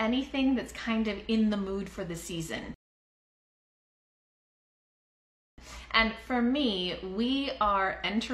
anything that's kind of in the mood for the season? And for me, we are entering